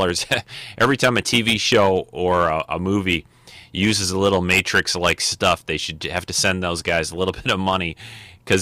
dollars every time a TV show or a, a movie uses a little matrix like stuff they should have to send those guys a little bit of money because